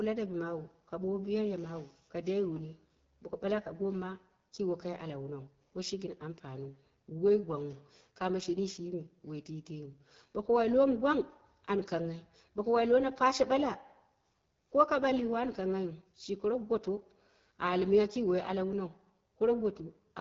la dabi mawu ka ɓowo bi yayya mawu ka dai wuni boka ɓale aka goomma ki wokai ala wunau. woi shi gɨn ampaniu woi gwaggnghu kame sheni shimi woi dedeiyiu bo ka wai lewo mɨ gwang aka kanghe boka wai lowo na pashe ɓal ko ka ɓalli wani kanghaiyiu an koro goto a al miya kii woi ala wunau koro goto,